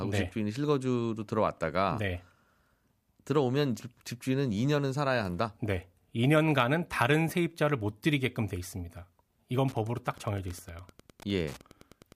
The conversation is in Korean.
하고 네. 집주인이 실거주로 들어왔다가 네. 들어오면 집, 주인은 2년은 살아야 한다. 네, 2년간은 다른 세입자를 못 들이게끔 돼 있습니다. 이건 법으로 딱 정해져 있어요. 예.